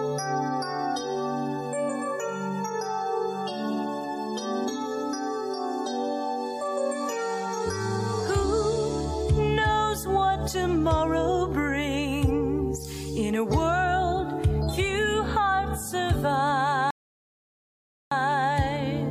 knows what tomorrow brings in a world